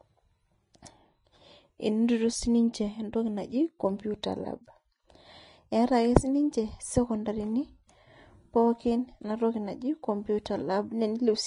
enotito sininche entoki naji computer labcs] eeta ake sininche isekondarini pookin enetoki naji computer lab naa enilep